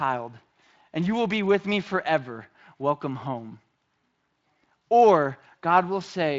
child, and you will be with me forever. Welcome home. Or God will say,